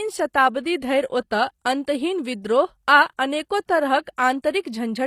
शताब्दी धरि ओतय अन्तहीन विद्रोह आ अनेको तरहक आन्तरिक झञ्झट